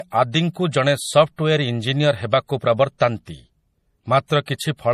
ଆଦିଙ୍କୁ ଜଣେ software engineer ହେବାକୁ ପ୍ରବର୍ତ୍ତାନ୍ତି, ମାତ୍ର କିଛି